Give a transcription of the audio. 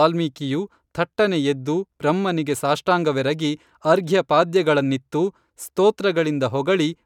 ವಾಲ್ಮೀಕಿಯು ಥಟ್ಟನೆ ಎದ್ದು ಬ್ರಹ್ಮನಿಗೆ ಸಾಷ್ಟಂಗವೆರಗಿ ಅರ್ಘ್ಯಪಾದ್ಯಗಳನ್ನಿತ್ತು ಸ್ತೋತ್ರಗಳಿಂದ ಹೊಗಳಿ